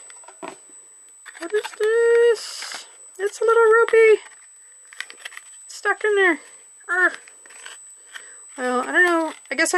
What is this? It's a little rupee stuck in there. Urgh. Er. Well, I don't know. I guess